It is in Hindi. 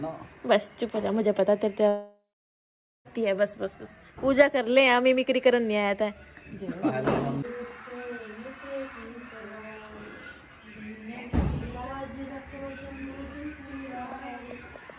बस चुप हो जा मुझे पता तेरे आती है बस बस बस पूजा कर ले मिमिक्री करने आया था